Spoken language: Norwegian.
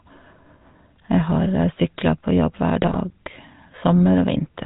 Jeg har sykla på jobb hver dag, sommer og vinter.